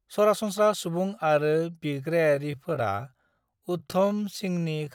सरासनस्रा सुबुं आरो बिग्रायारिफोरा उधम सिंहनि